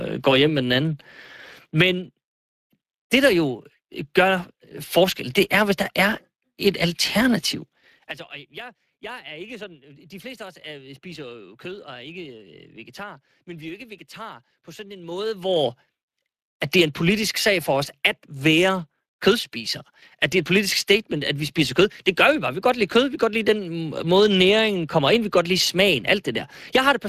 går hjem med den anden. Men det, der jo øh, gør forskel, det er, hvis der er et alternativ. Altså, og jeg, jeg er ikke sådan... De fleste af os er, øh, spiser kød og er ikke øh, vegetar, men vi er jo ikke vegetar på sådan en måde, hvor at det er en politisk sag for os at være kødspisere. At det er et politisk statement, at vi spiser kød. Det gør vi bare. Vi kan godt lide kød. Vi kan godt lide den måde, næringen kommer ind. Vi kan godt lide smagen. Alt det der. Jeg har det